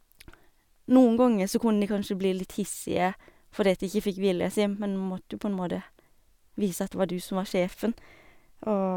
noen ganger så kunne de kanskje bli litt hissige fordi at de ikke fikk viljen si, men en måtte jo på en måte vise at det var du som var sjefen, og...